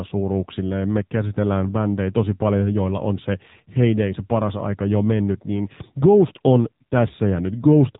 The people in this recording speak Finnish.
areenasuuruuksille, me käsitellään bändejä tosi paljon, joilla on se heyday, se paras aika jo mennyt, niin Ghost on tässä ja nyt. Ghost